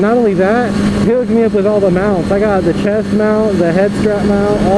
not only that, he hooked me up with all the mounts. I got the chest mount, the head strap mount, all